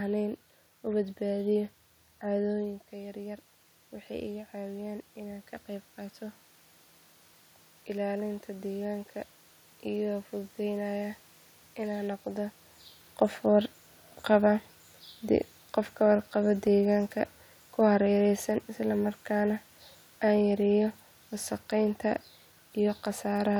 baahnayn u badbaadiyo caadooyinkaan yar-yar waxay iga caawiyaan inaan ka qayb qaato ilaalinta deegaanka iyagoo fududeynaya inaan noqdo qof ka warqaba deegaanka ku hareeraysan isla markaana aan yareeyo wasakheynta iyo khasaaraha